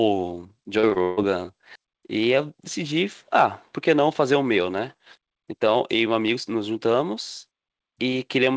Flow, Joy Rogan, e eu decidi, ah, por que não fazer o meu, né? Então, eu e um amigo nos juntamos e criamos